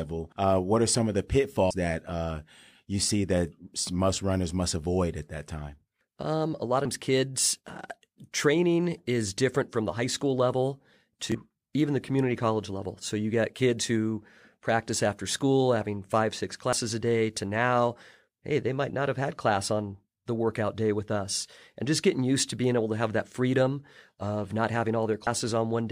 level, uh, what are some of the pitfalls that uh, you see that must runners must avoid at that time? Um, a lot of times, kids, uh, training is different from the high school level to even the community college level. So you get kids who practice after school after having five, six classes a day to now, hey, they might not have had class on the workout day with us. And just getting used to being able to have that freedom of not having all their classes on one